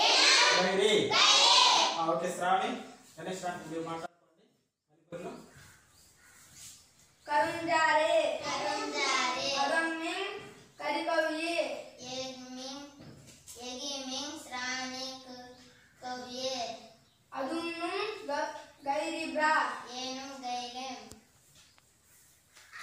okay Shravani Ganesh రాంటి మీరు మాట్లాడుకోండి మలిపూర్లో కరుంజారే కరుంజారే అగమ్యం కరికవియే ఎగిమిం ఎగిమిం శ్రావణి కవియే అదున్నుం గైరిబ్రా ఏను గైలెం